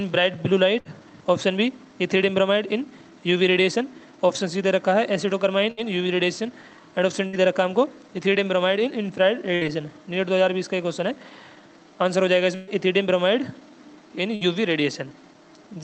bright blue light option b ethidium bromide in uv radiation option C दे रखा है acetocarmine in we radiation and option D दे रखा हमको ethidium bromide in infrared radiation NEET 2020 का question है answer हो जाएगा इसमें ethidium bromide in UV radiation